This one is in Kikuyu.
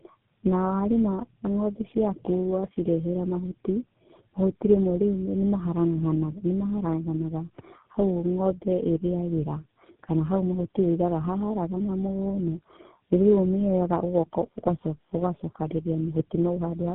na warĩma ng’ombe ciaku wacirehera mahuti mahuti rĩmwe nĩ maharaganaga hau ng’ombe ĩrĩagĩra kana hau mahuti ũigaga haharagana mũno rĩu ũmĩoyaga ũgoka ũgacokanĩrĩria mahuti mau handũ ha